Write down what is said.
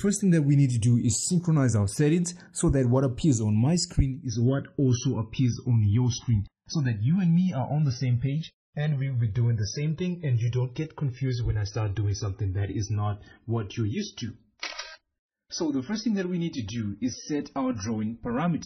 first thing that we need to do is synchronize our settings so that what appears on my screen is what also appears on your screen so that you and me are on the same page and we'll be doing the same thing and you don't get confused when I start doing something that is not what you're used to. So the first thing that we need to do is set our drawing parameters.